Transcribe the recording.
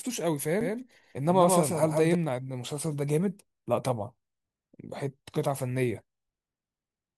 قوي فاهم انما مثلا هل ده يمنع ان المسلسل ده جامد؟ لا طبعا حته قطعة فنية